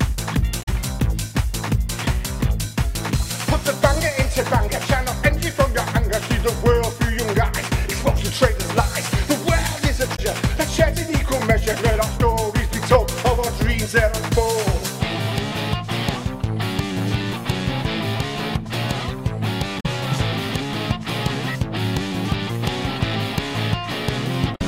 set them for.